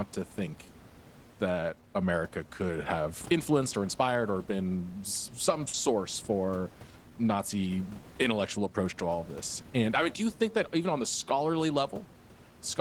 to think that America could have influenced or inspired or been some source for Nazi intellectual approach to all of this. And I mean, do you think that even on the scholarly level,